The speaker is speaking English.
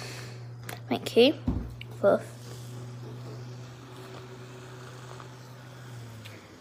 Thank you for